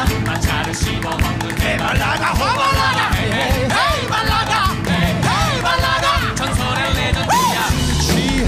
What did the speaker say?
발라가 허발라가 헤이 발라가 헤이 발라가 전설의 레전드야